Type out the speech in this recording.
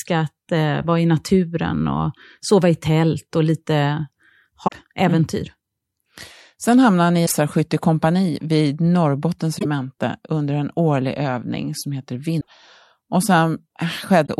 att eh, vara i naturen och sova i tält och lite mm. äventyr. Mm. Sen hamnade han i pansarskyttekompani vid Norrbottens regemente under en årlig övning som heter Och sen äh, skedde